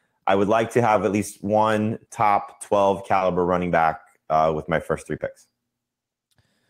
I would like to have at least one top twelve caliber running back uh, with my first three picks.